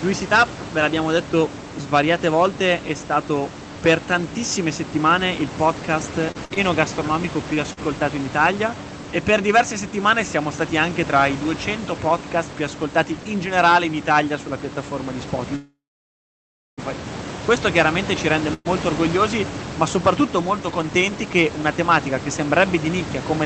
Juicy Tap, ve l'abbiamo detto svariate volte, è stato per tantissime settimane il podcast enogastronomico più ascoltato in Italia e per diverse settimane siamo stati anche tra i 200 podcast più ascoltati in generale in Italia sulla piattaforma di Spotify. Questo chiaramente ci rende molto orgogliosi, ma soprattutto molto contenti che una tematica che sembrerebbe di nicchia come